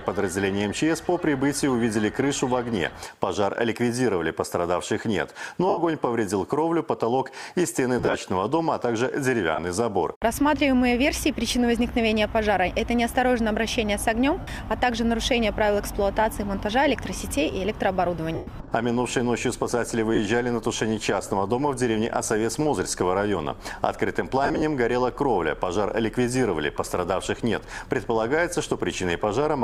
райподразделения МЧС по прибытии увидели крышу в огне. Пожар ликвидировали, пострадавших нет. Но огонь повредил кровлю, потолок и стены дачного дома, а также деревянный забор. Рассматриваемые версии причины возникновения пожара – это неосторожное обращение с огнем, а также нарушение правил эксплуатации монтажа электросетей и электрооборудования. А минувшей ночью спасатели выезжали на тушение частного дома в деревне Осовец Мозырского района. Открытым пламенем горела кровля, пожар ликвидировали, пострадавших нет нет. Предполагается, что причиной пожара